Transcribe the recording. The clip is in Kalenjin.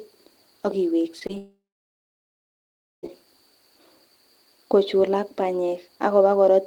ak iweksei kochulak banyek ak koba korotik